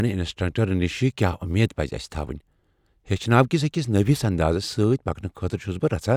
Instructor نشہ کیٛاہ امید پز اسہ تھاوٕنۍ۔ ہیٚچھناوٕ کس أکس نٔوس اندازس سۭتۍ پکنہٕ خٲطرٕ چُھس بہٕ رژھاہ